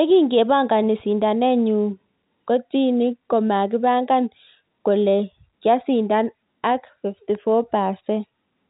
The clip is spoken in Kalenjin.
Yekingepingan sindaanet nyu kotini komakipingan kole kyasindan ak 54%